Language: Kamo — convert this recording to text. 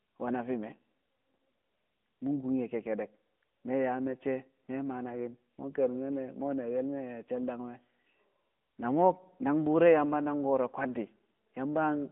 we̱ na fi̱m e̱ mu̱ kun ye̱ kekkedek mi̱ we̱ yaa me̱cce̱ mi̱ we̱ maa naki̱n mu̱ ke̱ri̱ngke̱l me̱ mu̱ we̱ nyi̱ye̱ke̱l me̱ she̱l dangme̱ na mu̱ we̱ nangbu̱u̱r re̱ Yamba nang ko̱ro̱ kwad di̱ Yamba yang